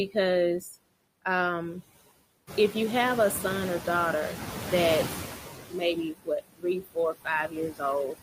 because um, if you have a son or daughter that's maybe what three, four, five years old,